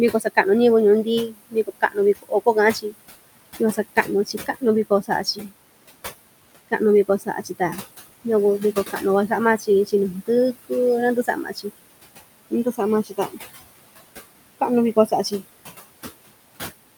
viko sakaꞌnu ñiyɨvɨ nuu‑ndi viko kaꞌnu viko oko kaꞌan‑chi yukuan sakaꞌnu‑chi kaꞌnu viko saꞌa‑chi kaꞌnu viko saꞌa‑chi ta yukuan kuvi viko kaꞌnu cha saꞌa maa‑chi chinu xindɨkɨ nandɨꞌɨ saꞌa maa‑chi nandɨꞌɨ saꞌa maa‑chi ta kaꞌnu viko saꞌa‑chi